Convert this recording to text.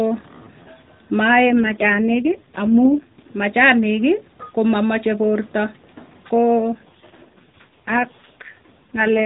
maee machaniki amuu machaniki komamache porta. Koo ak ng'alek